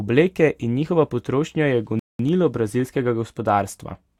obleke, in njihova potrošnja je gonilo brazilskega gospodarstva.